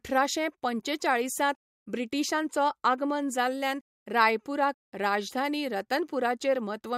अठराशे पंचेचाळिसांत ब्रिटिशांचो आगमन जाल्ल्यान रायपूराक राजधानी रतनपूराचेर म्हत्व